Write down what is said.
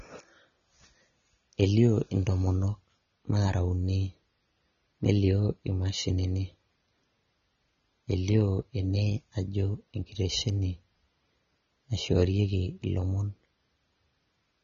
elio intomonok nara uni nelio imashinini elio ene ajo enkitesheni naishorieki ilomon